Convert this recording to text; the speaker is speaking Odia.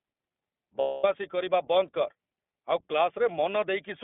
ବଦମାସି କରିବା ବନ୍ଦ କର୍ ଆଉ କ୍ଲାସ୍‌ରେ ମନ ଦେଇକି